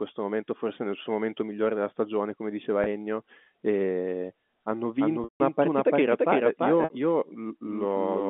questo momento, forse nel suo momento migliore della stagione, come diceva Ennio. E hanno vinto una partita che in realtà eh, io l'ho,